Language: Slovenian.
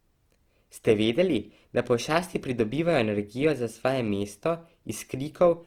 Ste vedeli, da pošasti pridobivajo energijo za svoje mesto iz krikov